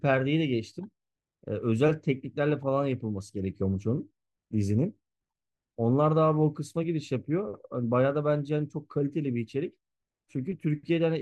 perdeyi de geçtim. Ee, özel tekniklerle falan yapılması gerekiyormuş onun dizinin. Onlar da abi o kısma giriş yapıyor. Hani bayağı da bence hani çok kaliteli bir içerik. Çünkü Türkiye'de hani